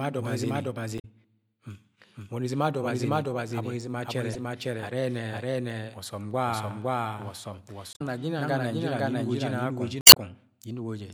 boni izɨm adọbọ azɨnẹ, bọni izɨm ado̱bo̱ azɨne, abo̱ni azɨm achẹrẹ are̱ yẹne̱ e̱so̱m gwa wa ọsọm na ginang ga Nigeria nni inugo ginang kakọng, nẹ ingo jẹ